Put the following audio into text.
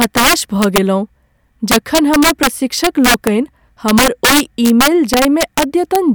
हताश भ गेलहुँ जखन हमर प्रशिक्षक लोकनि हमर ओहि ईमेल जाहिमे अद्यतन